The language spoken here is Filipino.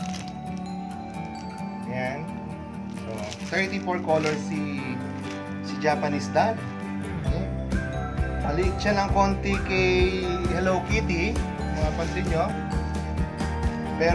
Ayan. So, 34 colors si si Japanese dad. Okay. Maliit siya ng konti kay Hello Kitty. Mapapansin nyo. Pero